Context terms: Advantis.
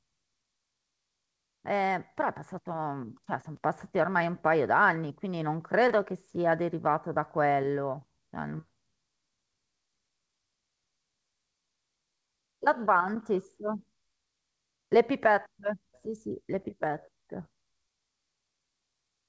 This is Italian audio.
Eh, però è passato, cioè, sono passati ormai un paio d'anni, quindi non credo che sia derivato da quello. Cioè, n- L'Advantis, le pipette, sì, sì, le pipette.